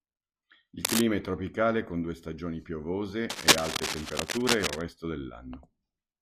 Il clima è tropicale con due stagioni piovose e alte temperature il resto dell'anno.